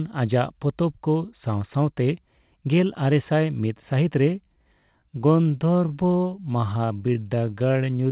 ᱟᱡᱟᱜ ᱯᱚᱛᱚᱵᱠᱚ ᱥᱟᱣ ᱥᱟᱣᱛᱮ ᱜᱮᱞ ᱟᱨᱮᱥᱟᱭ ᱢᱤᱛ ᱥᱟᱹᱦᱤᱛ ᱨᱮ ᱜᱟᱱᱫᱷᱚᱨᱵᱚ ᱢᱚᱦᱟᱵᱤᱨᱫᱟᱹᱜᱟᱲ